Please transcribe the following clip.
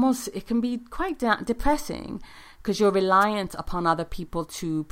almost it can be quite depressing because you're reliant upon other people to